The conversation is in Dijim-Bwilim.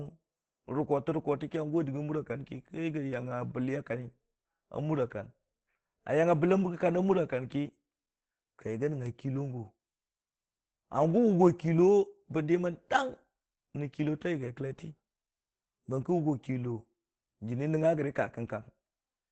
rə koota rə kootə ki hangu a dəggə a mura kanki, ka yəggi a yangya bɨlle a kanni a mura kan, a yangnga bɨlleya mura kan ki, ka yiiga nəngnga kɨllon gʊ, hangʊ wʊgo kɨllo bə dimən dangrʊ kɨllo ta yaggi kʊlleti bə ki wʊ go kɨllo jɨnii nəngnga gərə ka kənkang,